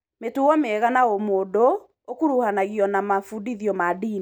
Mĩtugo mĩega na ũmũndũ ũkũruhanagio na mabudithio ma ndini